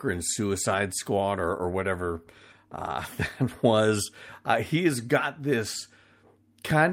in Suicide Squad or, or whatever uh, that was. Uh, he has got this kind